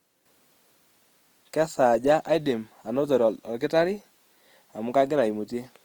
kesaaja aidim anotore olkitari amu kangira aimutie